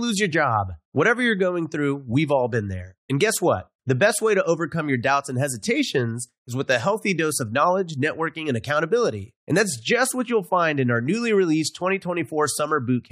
lose your job? Whatever you're going through, we've all been there. And guess what? The best way to overcome your doubts and hesitations is with a healthy dose of knowledge, networking, and accountability. And that's just what you'll find in our newly released 2024 summer boot